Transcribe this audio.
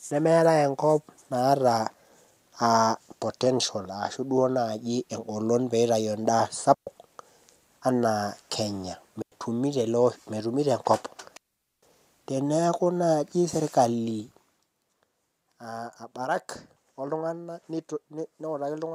nemeetae enkop naata uh potential ashu duo naaji engolon pitayu endaa sapuk anaa kenya metumi tele osho metumi tenkop teneeku naaji sirkali uh abarak oltung'anak nito neutaki